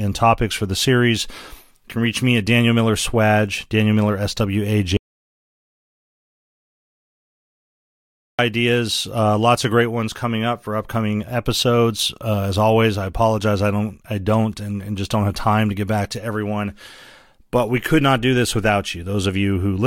and topics for the series. You can reach me at Daniel Miller SWAJ, Daniel Miller, S W A J, ideas. Uh, lots of great ones coming up for upcoming episodes. Uh, as always, I apologize. I don't, I don't, and, and just don't have time to get back to everyone. But we could not do this without you. Those of you who